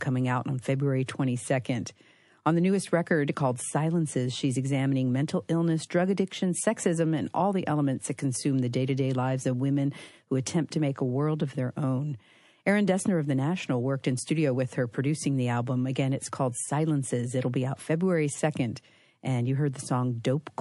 coming out on February 22nd. On the newest record called Silences, she's examining mental illness, drug addiction, sexism, and all the elements that consume the day to day lives of women who attempt to make a world of their own. Aaron Dessner of The National worked in studio with her producing the album. Again, it's called Silences. It'll be out February 2nd, and you heard the song Dope